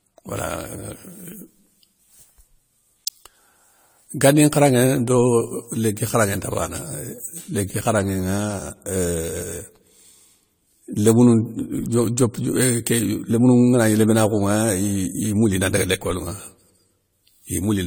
wala. Gani nkharanŋé ndo lénki kharanŋé nte bana, lénki kharanŋé ŋa euuhh lémounou dio diope é ké lémounou ngana gni léminakhounŋa iy mouli na ndaga lécolouŋa, iy mouli